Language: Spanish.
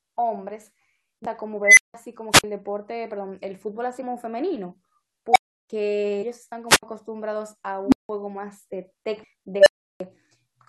hombres no gusta como así como el deporte, perdón, el fútbol así como femenino, porque ellos están como acostumbrados a un juego más de de